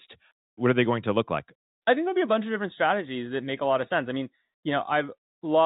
what are they going to look like? I think there'll be a bunch of different strategies that make a lot of sense. I mean, you know, I've loved